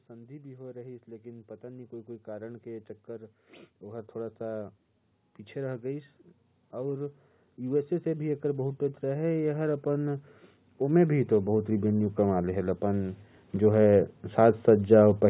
भी